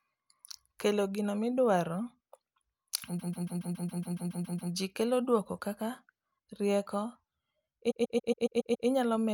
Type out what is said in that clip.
kelo gino midwaro ji kelo duoko kaka rieko inyalo